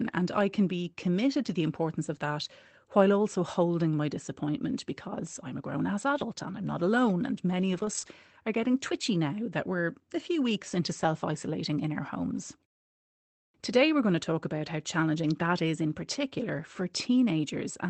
and I can be committed to the importance of that while also holding my disappointment because I'm a grown ass adult and I'm not alone. And many of us are getting twitchy now that we're a few weeks into self isolating in our homes. Today, we're going to talk about how challenging that is in particular for teenagers and